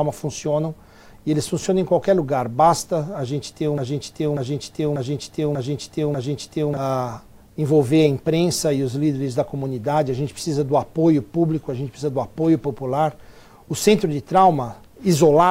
funcionam e eles funcionam em qualquer lugar. Basta a gente ter um ah, envolver a imprensa e os líderes da comunidade. A gente precisa do apoio público, a gente precisa do apoio popular. O centro de trauma isolado